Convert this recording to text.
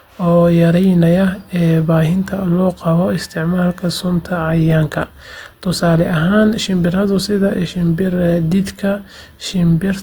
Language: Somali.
oo yareynaya baahida loo qabo isticmaalka sunta cayayaanka. Tusaale ahaan, shinbiraha sida shimbir-diidka, shinbirta